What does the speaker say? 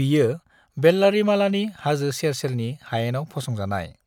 बियो वेल्लारीमालानि हाजो सेर-सेरनि हायेनाव फसंजानाय।